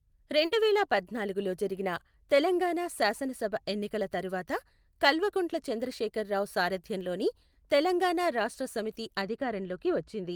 రెండువేల పద్నాలుగులో జరిగిన తెలంగాణ శాసనసభ ఎన్నికల తరువాత కల్వకుంట్ల చంద్రశేఖర్ రావు సారథ్యంలోని తెలంగాణ రాష్ట్ర సమితి అధికారంలోకి వచ్చింది.